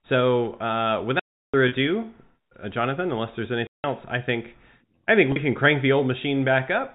So, uh, without further ado, uh, Jonathan, unless there's anything else, I think I think we can crank the old machine back up